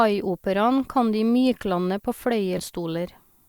Shanghai-operaen kan de myklande på fløyel designstoler.